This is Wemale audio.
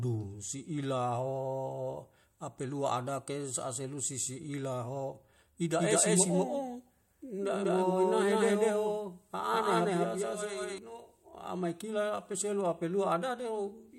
e'udu si ila ho apelua ada ke sa aselu si si ila ho ida e sima'o ndamo inahe deho a'ane hapiase wai no a maikila hapesielu apalea ada deu